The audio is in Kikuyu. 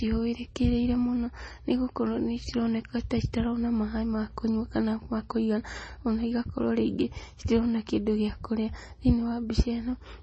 cihũrĩkĩrĩire mũno , nĩgũkorwo nĩ ironeka ta itarona maaĩ makũnyua kana makũigana, ona igakorwo ningĩ itirona kĩndũ gĩa kũrĩa, thĩiniĩ wa mbica ĩno